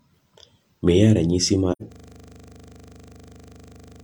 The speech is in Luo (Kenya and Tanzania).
miya ranyisi mar